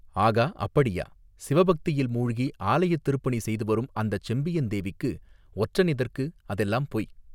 ஆகா அப்படியா சிவபக்தியில் மூழ்கி ஆலயத் திருப்பணி செய்து வரும் அந்தச் செம்பியன் தேவிக்கு ஒற்றன் எதற்கு அதெல்லாம் பொய்.